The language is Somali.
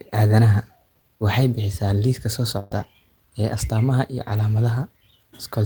aDdanaha waxay bixisaa liiska soo socda ee astamaha iyo calaamadaha